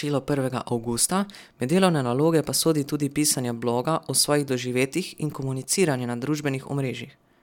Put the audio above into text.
začelo prvega avgusta, med delovne naloge pa sodi tudi pisanje bloga o svojih doživetjih in komuniciranje na družbenih omrežjih.